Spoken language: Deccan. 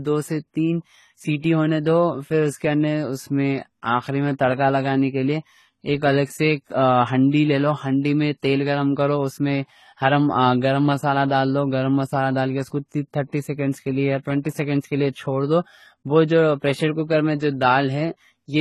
دو سے تین سیٹی ہونے دو۔ آخری میں تڑکا لگانے کے لیے ایک الگ سے ہنڈی لے لو۔ ہنڈی میں تیل گرم کرو، اس میں گرم مسالہ ڈال لو۔ گرم مسالہ ڈال کے اس کو تیس سیکنڈز کے لیے چھوڑ دو۔ وہ جو پریشر کوکر میں جو دال ہے، یہ